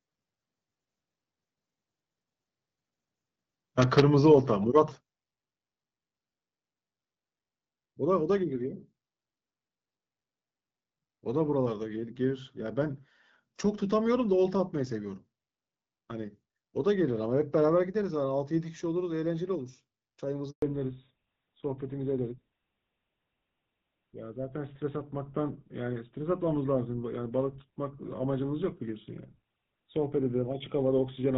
Ha, kırmızı olta Murat. O da o da gelir ya. O da buralarda gelir, gelir. Ya ben Çok tutamıyorum da olta atmayı seviyorum. Hani o da gelir ama hep beraber gideriz. Yani altı yedi kişi oluruz eğlenceli olur. Çayımızı demleriz. Sohbetimizi ederiz. Ya zaten stres atmaktan yani stres atmamız lazım. Yani balık tutmak amacımız yok biliyorsun yani. Sohbet edelim, açık havada oksijen